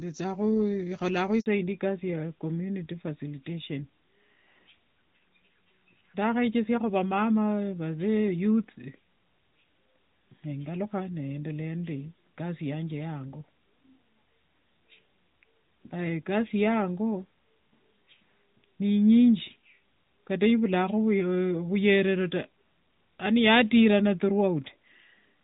kholakho isa indi ikasi ya community facilitation, ndakhechesiakho vamama, vazee, youth, nengalukha neyendelea nde ikasi yanje ya ango, aya ikasi ya ango ninyinji, kata ivulakho vuyerero taa, yaani yatirana through out,